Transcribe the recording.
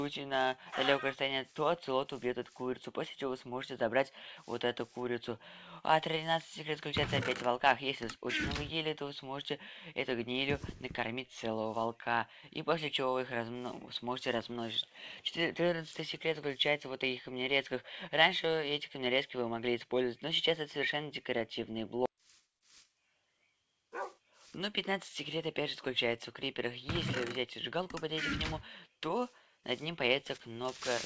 уйти на далекое расстояние, то оцелот убьет эту курицу, после чего вы сможете забрать вот эту курицу. А 13 секрет заключается опять в волках. Если очень много ели, то вы сможете эту гнилью накормить целого волка. И после чего вы их размно... сможете размножить. 14 секрет заключается в вот таких камнерезках. Раньше этих камнерезки вы могли использовать, но сейчас это совершенно декоративный блок. Но ну, 15 секрет опять же заключается в криперах. Если взять зажигалку и подойти к нему, то над ним появится кнопка